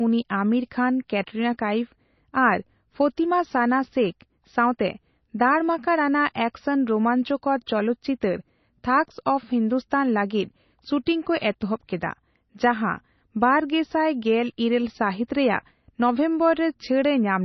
ᱩᱱᱤ ᱟᱢᱤᱨ ᱠᱷᱟᱱ, ᱠᱮᱴᱨᱤᱱᱟ ᱠᱟᱭᱮᱯ ᱟᱨ ᱯᱷᱚᱛᱤᱢᱟ ᱥᱟᱱᱟ ᱥᱮᱠᱷ ᱥᱟᱣᱛᱮ ᱫᱟᱲᱢᱟᱠᱟᱲ ᱟᱱᱟᱜ ᱮᱠᱥᱮᱱᱼᱨᱳᱢᱟᱧᱪᱚᱠᱚᱨ ᱪᱚᱞᱚᱛ ᱪᱤᱛᱟᱹᱨ 'ᱛᱷᱟᱜᱚᱥ ᱚᱯ ᱦᱤᱱᱫᱩᱥᱛᱟᱱ' ᱞᱟᱹᱜᱤᱫ ᱥᱩᱴᱤᱝ ᱠᱚ ᱮᱛᱚᱦᱚᱵ ᱠᱮᱫᱟ, ᱡᱟᱸᱦᱟ ᱵᱟᱨᱜᱮᱥᱟᱭ ᱜᱮᱞ ᱤᱨᱟᱹᱞ ᱥᱟᱹᱦᱤᱛ ᱨᱮᱭᱟᱜ ᱱᱚᱵᱷᱮᱢᱵᱚᱨ ᱨᱮ ᱪᱷᱟᱹᱲ ᱮ ᱧᱟᱢ